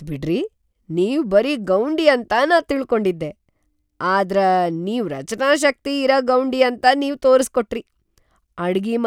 ಬಿಡ್ರಿ, ನೀವ್‌ ಬರೀ ಗೌಂಡಿ ಅಂತ ನಾ ತಿಳ್ಕೊಂಡಿದ್ದೆ ಆದ್ರ ನೀವ್‌ ರಚನಾಶಕ್ತಿ ಇರ ಗೌಂಡಿ ಅಂತ ನೀವ್‌ ತೋರಸ್ಕೊಟ್ರಿ.